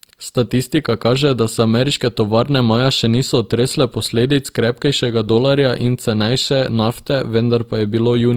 Statistika kaže, da se ameriške tovarne maja še niso otresle posledic krepkejšega dolarja in cenejše nafte, vendar pa je bilo